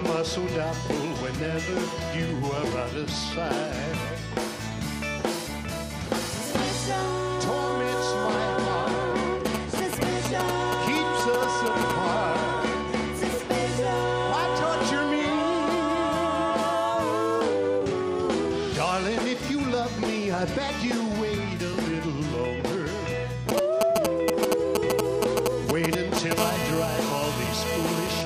I so doubtful whenever you are out of sight? I bet you wait a little longer. Wait until I drive all these foolish